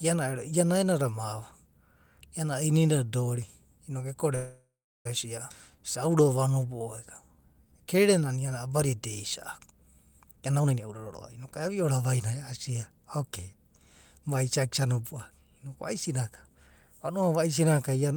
iana ero, iana aena da mava. Iana ininada dori. Noku eko’ore esia. aurava vanobo’o akava. Kerere na iana abadi da daeisa’aku. iana nao nai ni eouraro roa’va. noku aviora avainai asia okei. maiisagana is nobo’o. Inoku. vaisi naka. vanua na vaisi nan aka. iana